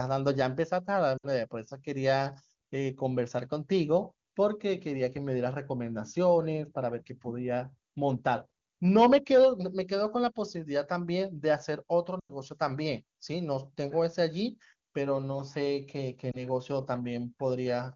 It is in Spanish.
dando, ya empezaste a darme una idea, por eso quería eh, conversar contigo, porque quería que me dieras recomendaciones para ver qué podía montar. No me quedo, me quedo con la posibilidad también de hacer otro negocio también, ¿sí? No tengo ese allí, pero no sé qué, qué negocio también podría